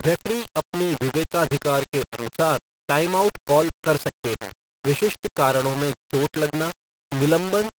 referee अपने विवेकाधिकार के अनुसार टाइमआउट कॉल कर सकते हैं, विशिष्ट कारणों में चोट लगना, निलंबन